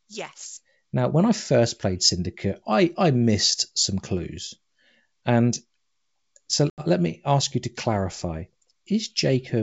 Yes. Now, when I first played Syndicate, I, I missed some clues. And so let me ask you to clarify is Jacob